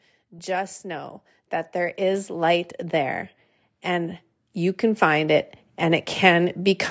just know that there is light there and you can find it and it can